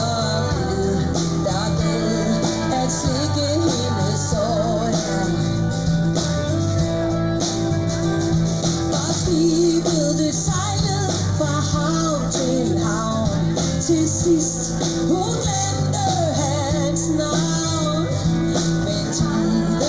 existe